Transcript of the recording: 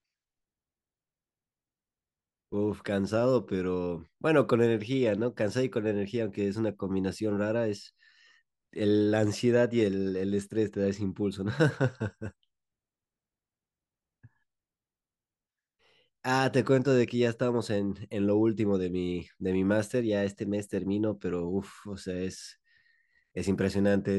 Uf, cansado, pero bueno, con energía, ¿no? Cansado y con energía, aunque es una combinación rara, es el- la ansiedad y el, el estrés te da ese impulso, ¿no? Ah, te cuento de que ya estamos en, en lo último de mi, de mi máster, ya este mes termino, pero uf, o sea, es, es impresionante,